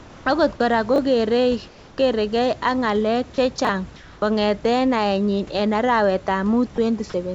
Akot koraa kokerekeey ak ng'aleek chechang kong'eteen naenyin en arawetab muut 2017.